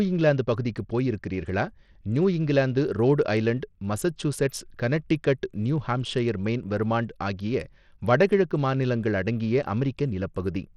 இங்கிலாந்து பகுதிக்குப் போயிருக்கிறீர்களா New England Rhode Island Massachusetts Connecticut New Hampshire Maine Vermont ஆகிய வடகிழக்கு மாநிலங்கள் அடங்கிய அமெரிக்க நிலப்பகுதி.